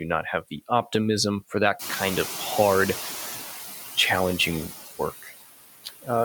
not have the optimism for that kind of hard, challenging work. Uh,